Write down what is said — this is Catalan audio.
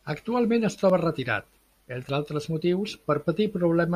Actualment es troba retirat, entre altres motius, per patir problemes